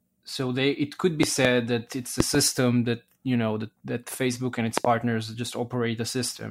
So they it could be said that it's a system that you know that, that Facebook and its partners just operate the system